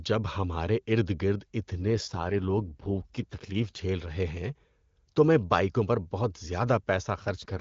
جب ہمارے ارد گرد اتنے سارے لوگ بھوک کی تکلیف جھیل رہے ہیں تو میں بائیکوں پر بہت زیادہ پیسہ خرچ